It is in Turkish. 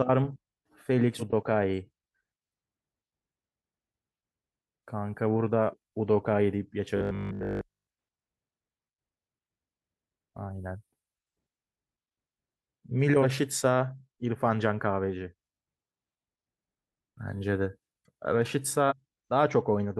Felix Udokai. Kanka burada Udokai deyip geçelim bence. Aynen. Milo Rashica, İrfan Can Kahveci. Bence de. Raşit daha çok oynadı